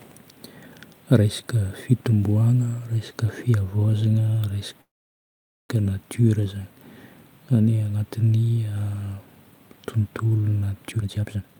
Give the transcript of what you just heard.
Resaka fitomboagna, resaka fihavaozagna, resaka natiora zagny. Any agnatin'ny tontolon'ny natiora jiaby zagny,